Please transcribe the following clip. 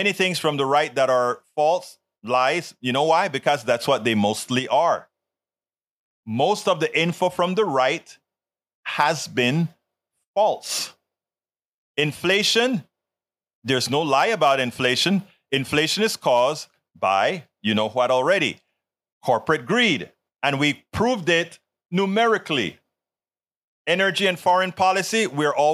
things from the right that are false, lies. You know why? Because that's what they mostly are. Most of the info from the right has been false. Inflation, there's no lie about inflation. Inflation is caused by, you know what already, corporate greed. And we proved it numerically. Energy and foreign policy, we're